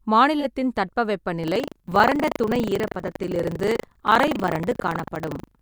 மாநிலத்தின் தட்பவெப்பநிலை வறண்ட துணை ஈரப்பதத்திலிருந்து அரை வறண்டு காணப்படும்.